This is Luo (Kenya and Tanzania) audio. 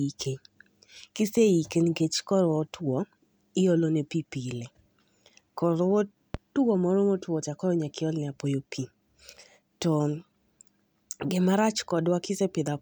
,iyike ka iseike nikech kotwo to iolone pi pile koro two moro motwo cha koro nyaka iol ne apoyo pi. To gima rach kodwa ka isepuro